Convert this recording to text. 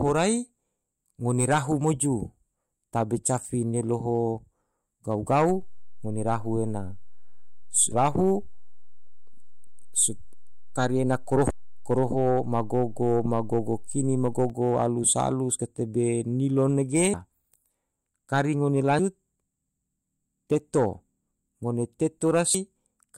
rai ngone rahu moju tabe cafi ne loho gau gou ngone rahu ena solorahu tari ena koroho koroho ma gogo. magogo kini. magogo alus alus gate be nilon nage kare ngone lanjut teto ngone teto rasi